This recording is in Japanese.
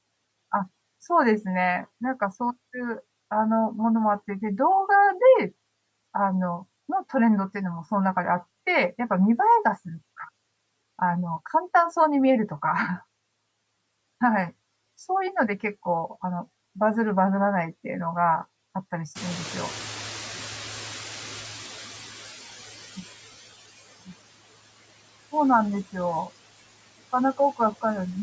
あ、そうですね。なんかそういう、あの、ものもあって、で、動画で、あの、のトレンドっていうのもその中であって、やっぱ見栄えがするとか、あの、簡単そうに見えるとかはい。そういうので結構、あの、バズるバズらないっていうのがあったりするんですよ。そうなんですよ。なかなか奥が深いので、